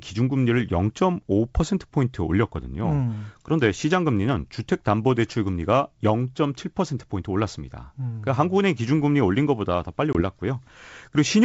기준금리를 0.5%포인트 올렸거든요. 음. 그런데 시장금리는 주택담보대출금리가 0.7%포인트 올랐습니다. 음. 그 한국은행 기준금리 올린 것보다 더 빨리 올랐고요. 그리고